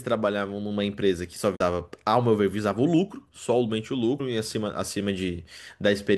trabalhavam numa empresa que só visava, ao meu ver, visava o lucro, somente o lucro e acima, acima de, da